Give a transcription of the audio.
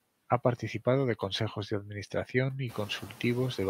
Ha participado de consejos de administración y consultivos de